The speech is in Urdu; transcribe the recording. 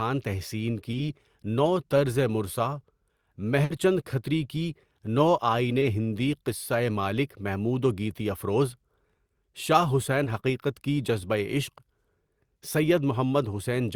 خان تحسین کی نوطرز مرصع، مہر چند کھتری کی نو آئینِ ہندی قصۂ مالک محمود و گیتی افروز ، شاہ حسین حقیقت کی جذبۂ عشق، سید محمد حسین